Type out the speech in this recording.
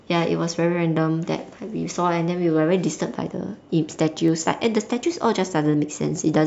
ya it was very random that we saw and then we were very disturbed by the it statues like and the statues all just doesn't make sense it